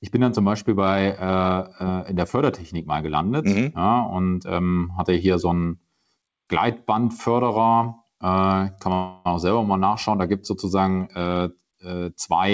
ich bin dann zum Beispiel bei äh, äh, in der Fördertechnik mal gelandet mhm. ja, und ähm, hatte hier so einen Gleitbandförderer. Äh, kann man auch selber mal nachschauen. Da gibt es sozusagen äh, äh zwei